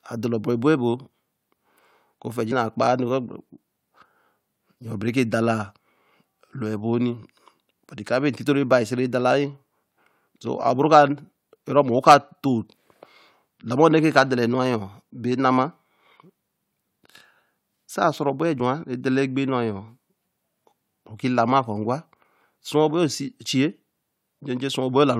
adala bɔ bɔo ebo. Okuofɛɛji naa kpaa nu kuɔ, bete ke dalaa lɔa ebooni. Ekarabe ntito rɛbai séè dalari, so a'o boro ka, ka erɔ mɔɔ ka do. ɔɔ bɔnɛrɛka dala egbe enu anyɔ, bee nama, sa sua ɔbɔ nyɛ jūa be dala egbe enu anys oki lamaa kɔɔ ngwa sūa ɔbɔ yo nsi ochie, sua ɔbɔ yo